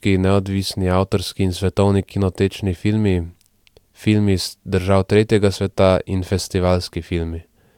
neodvisni, avtorski in svetovni kinotečni filmi, filmi iz držav tretjega sveta in festivalski filmi.